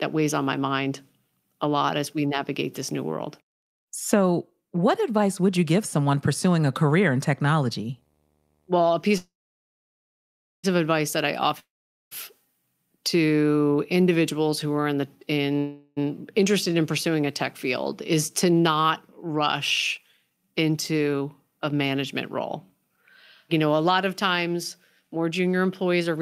that weighs on my mind a lot as we navigate this new world so what advice would you give someone pursuing a career in technology well a piece of advice that i often give to individuals who are in the in interested in pursuing a tech field is to not rush into a management role. You know, a lot of times more junior employees are